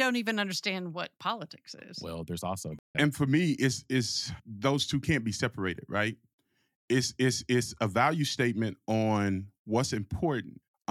don't even understand what politics is. Well, there's also that. And for me, it's it's those two can't be separated, right? It's it's it's a value statement on what's important.